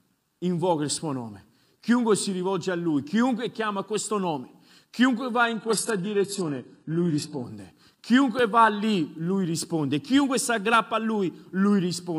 invoca il suo nome, chiunque si rivolge a Lui, chiunque chiama questo nome, chiunque va in questa direzione, Lui risponde. Chiunque va lì, Lui risponde. Chiunque si aggrappa a Lui, Lui